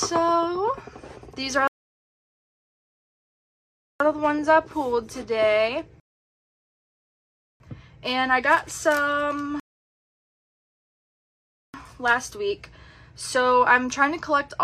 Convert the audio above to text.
so these are the ones I pulled today. And I got some last week. So I'm trying to collect